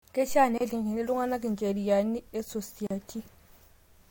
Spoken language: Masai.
Keishia nelikini ltung'ana ncheriani esosiati